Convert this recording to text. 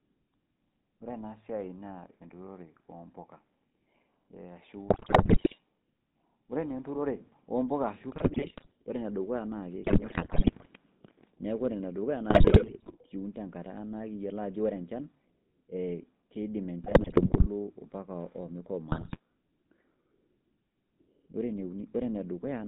Ore ena siai naa enthroned oomboka ashu kabish Ore naa enturore oomboka ashu kabish , ore enedukuya naa kenyor enkare neeku ore enedukuya naa kiun tenkata nayioloi ajo ore enchan keidim enchan aitubulu mpaka omikomaa Ore enedukuya